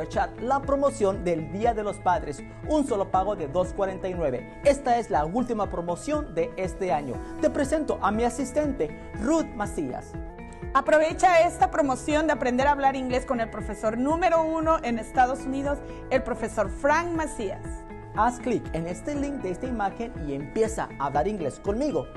aprovechar la promoción del Día de los Padres, un solo pago de 2.49. Esta es la última promoción de este año. Te presento a mi asistente, Ruth Macías. Aprovecha esta promoción de aprender a hablar inglés con el profesor número uno en Estados Unidos, el profesor Frank Macías haz clic en este link de esta imagen y empieza a hablar inglés conmigo